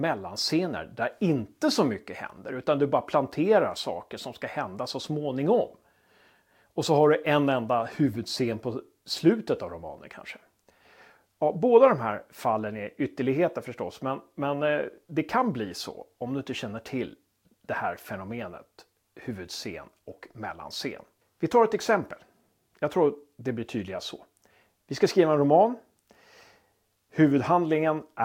mellanscener där inte så mycket händer utan du bara planterar saker som ska hända så småningom. Och så har du en enda huvudscen på slutet av romanen kanske. Ja, båda de här fallen är ytterligheter förstås, men, men eh, det kan bli så om du inte känner till det här fenomenet huvudscen och mellanscen. Vi tar ett exempel. Jag tror det blir tydligast så. Vi ska skriva en roman Huvudhandlingen